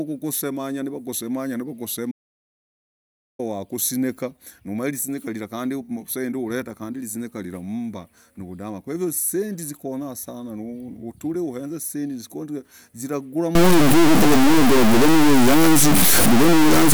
avarena avukukosemanya vakosemanya wakusinyeka. mumanye irisikyeka lyla sahende orete irisinyika lila mumba nuvudamanu kwa hivyo izisendi zikonya sana uture ohenze isendi zikore ziragura umwoyo gugwo paka umwoyo guva nuvuyanzi